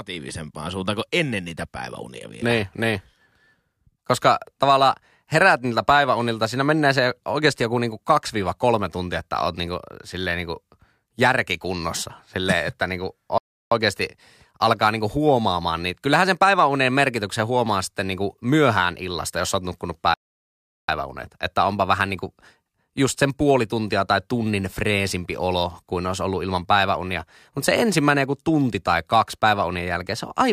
negatiivisempaan suuntaan kuin ennen niitä päiväunia vielä. Niin, niin. Koska tavallaan heräät niiltä päiväunilta, siinä menee se oikeasti joku niin 2-3 tuntia, että oot niinku, silleen niinku järkikunnossa. Silleen, että niinku oikeasti alkaa niinku huomaamaan niitä. Kyllähän sen päiväunen merkityksen huomaa sitten niinku myöhään illasta, jos oot nukkunut päiväunet. Että onpa vähän niinku just sen puoli tuntia tai tunnin freesimpi olo kuin olisi ollut ilman päiväunia. Mutta se ensimmäinen joku tunti tai kaksi päiväunien jälkeen, se on